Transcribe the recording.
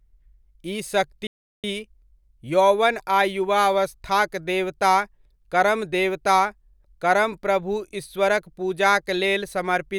ई शक्ति, यौवन आ युवावस्थाक देवता करम देवता, करम प्रभु ईश्वर'क पूजाक लेल समर्पित